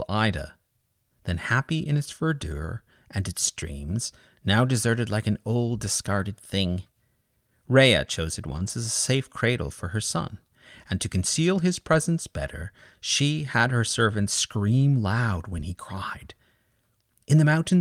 Ida, then happy in its verdure and its streams, now deserted like an old discarded thing. Rhea chose it once as a safe cradle for her son, and to conceal his presence better, she had her servants scream loud when he cried. In the mountain's